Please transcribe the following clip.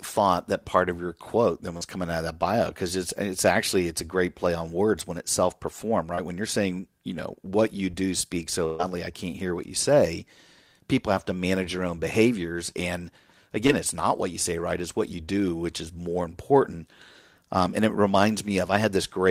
thought that part of your quote then was coming out of that bio because it's it's actually it's a great play on words when it's self performed, right? When you're saying you know what you do speak so loudly, I can't hear what you say people have to manage their own behaviors. And again, it's not what you say right, it's what you do, which is more important. Um, and it reminds me of I had this